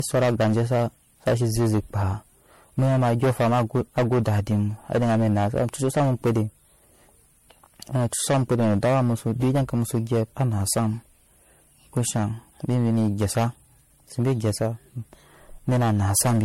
sora aga je saa saa se zeze kpaa mu yama ondyɔɔŋ fan waa go dadi mu adiga na naa sam cucu sam omnrede cucu sam omɔkpede duk awa musu duk egya ke musu gyɛp awaa naa sam kushaŋ ebi bine gyɛsa bise bigyɛsa denaanna za bi